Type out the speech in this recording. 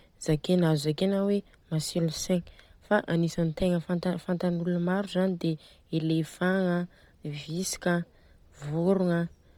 zakena azo zakena hoe masilo segna. Fa agnisany tegna fantan'olona maro zany dia elefagna, vitsika, vorogna,